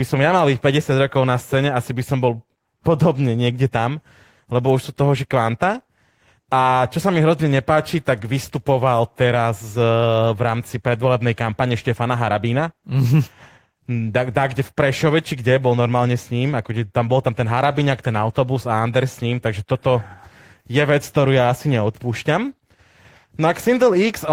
som ja mal byť 50 rokov na scéne, asi by som bol podobne niekde tam, lebo už to toho, že kvanta. A čo sa mi hrozne nepáči, tak vystupoval teraz uh, v rámci predvolebnej kampane Štefana Harabína. Mm-hmm. Da, da, kde v Prešove, či kde, bol normálne s ním. Akože tam bol tam ten Harabiňak, ten autobus a Ander s ním, takže toto je vec, ktorú ja asi neodpúšťam. No a Xindel X,